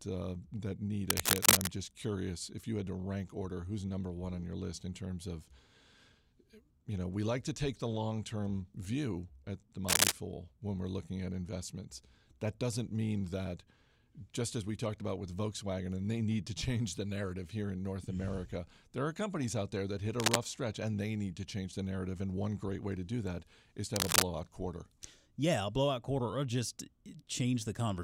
uh, that need a hit. And I'm just curious if you had to rank order who's number one on your list in terms of, you know, we like to take the long term view at the Motley Fool when we're looking at investments. That doesn't mean that just as we talked about with Volkswagen, and they need to change the narrative here in North America. There are companies out there that hit a rough stretch, and they need to change the narrative. And one great way to do that is to have a blowout quarter. Yeah, a blowout quarter, or just change the